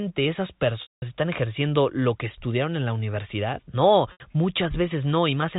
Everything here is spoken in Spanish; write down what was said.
esas personas están ejerciendo lo que estudiaron en la universidad? No, muchas veces no, y más